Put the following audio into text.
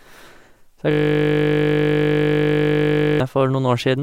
Så da for noen år siden.